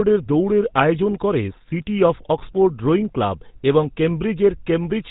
দৌড়ের আয়োজন করে city of Oxford rowing club এবং কেমব্রিজের কেম্ব্রিজশায়ার